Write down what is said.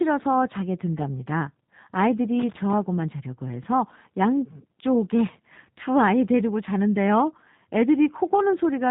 움츠려서 자게 된답니다. 아이들이 저하고만 자려고 해서 양쪽에 두 아이 데리고 자는데요. 애들이 코 고는 소리가